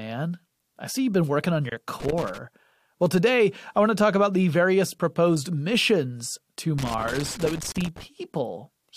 man? I see you've been working on your core. Well, today I want to talk about the various proposed missions to Mars that would see people,